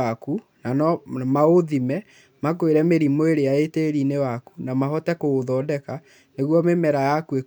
waku. Na no maũthime mamenye mĩrimũ ĩrĩa ĩ tĩĩri-inĩ waaku mahote kũũthondeka nĩguo mĩmera yaku